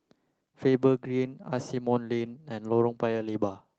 Faber Green Asimont Lane and Lorong Paya Lebar